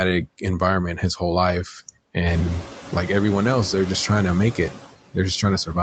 environment his whole life. And like everyone else, they're just trying to make it. They're just trying to